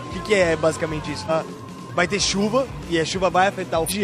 O que, que é basicamente isso? uh, vai ter chuva e a chuva vai afetar o região,